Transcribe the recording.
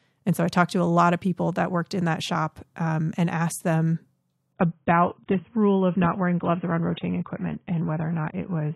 And so I talked to a lot of people that worked in that shop um, and asked them about this rule of not wearing gloves around rotating equipment and whether or not it was